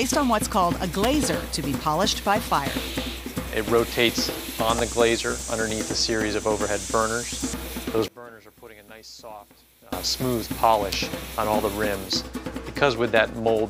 on what's called a glazer to be polished by fire. It rotates on the glazer underneath a series of overhead burners. Those burners are putting a nice, soft, uh, smooth polish on all the rims. Because with that mold